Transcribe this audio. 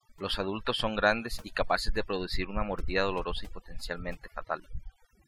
Los adultos son grandes y capaces de producir una mordida dolorosa y potencialmente fatal.